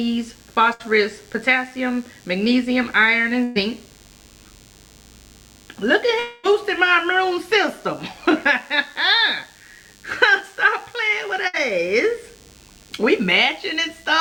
phosphorus, potassium, magnesium, iron, and zinc. Look at boosting my immune system. Stop playing with us. We matching and